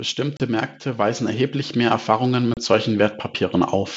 Bestimmte Märkte weisen erheblich mehr Erfahrungen mit solchen Wertpapieren auf.